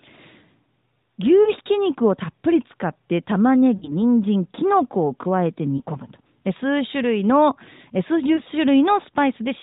牛ひき肉をたっぷり使って玉ね人参きのこを加えて煮込むと数種類の数十種類のスパイスで仕